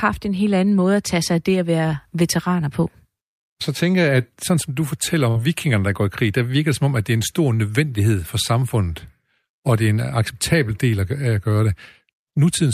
haft en helt anden måde at tage sig af det at være veteraner på. Så tænker jeg, at sådan som du fortæller om vikingerne, der går i krig, der virker det som om, at det er en stor nødvendighed for samfundet, og det er en acceptabel del at gøre det. Nutidens